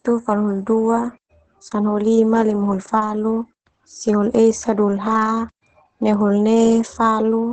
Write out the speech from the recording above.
falu hulu dua sana hulu lima lima hulu falu sio hulu esa dua hulu ha ne